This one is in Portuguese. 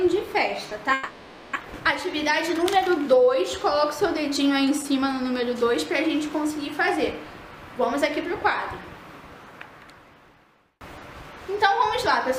de festa, tá? Atividade número 2, coloca o seu dedinho aí em cima no número 2 pra gente conseguir fazer. Vamos aqui pro quadro. Então vamos lá,